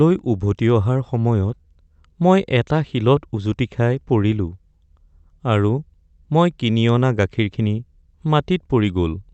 উভতি অহাৰ সময়ত মই এটা শিলত উজুতি খাই পৰিলোঁ, আৰু মই কিনি অনা গাখীৰখিনি মাটিত পৰি গ’ল।